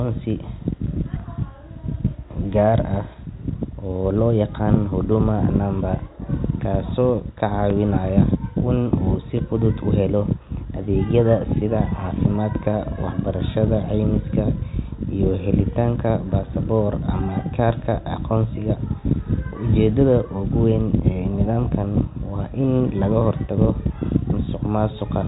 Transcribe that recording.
aqoonsi gaar ah oo loo yaqaan Huduma Namba, kaasoo ka caawinaya in uu si fudud u helo adeegyada sida caafimaadka, waxbarashada, caymiska, iyo helitaanka baasaboor ama kaarka aqoonsiga. Ujeedada ugu weyn ee nidaamkan waa in laga hortago musuqmaasuqa,